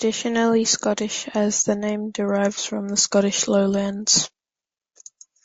traditionally Scottish as the name derives from the Scottish Lowlands.